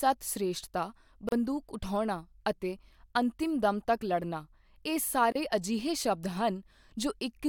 ਸਤ ਸ੍ਰੇਸ਼ਠਤਾ, ਬੰਦੂਕ ਉਠਾਉਣਾ ਅਤੇ ਅੰਤਿਮ ਦਮ ਤੱਕ ਲੜਨਾ ਇਹ ਸਾਰੇ ਅਜਿਹੇ ਸ਼ਬਦ ਹਨ, ਜੋ ਇੱਕੀਵੀਂ